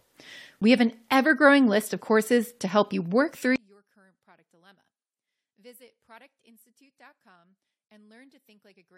We have an ever growing list of courses to help you work through your current product dilemma. Visit productinstitute.com and learn to think like a